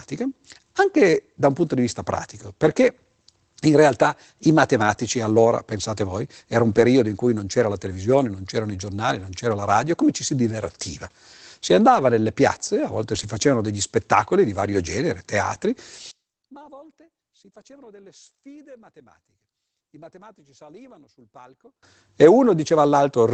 anche da un punto di vista pratico, perché in realtà i matematici allora, pensate voi, era un periodo in cui non c'era la televisione, non c'erano i giornali, non c'era la radio, come ci si divertiva? Si andava nelle piazze, a volte si facevano degli spettacoli di vario genere, teatri, ma a volte si facevano delle sfide matematiche. I matematici salivano sul palco e uno diceva all'altro